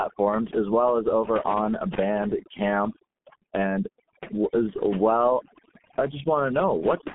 platforms, as well as over on Bandcamp. And as well, I just want to know what does